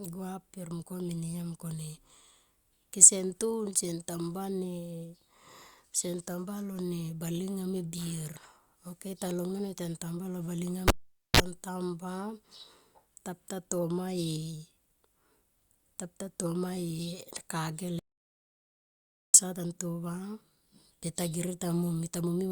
I guam per muns konia mene yoma mong kone kese ntoun se tam ba ne tamba lonne bale nga me bin tantamba tapu ta toma e tapu ta tome ka gelem pisa ta nto va pe ta sere momi ta momi